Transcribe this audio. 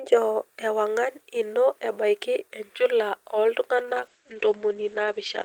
injoo ewangan ino ebaiki enjula oo iltungana intomoni naapishana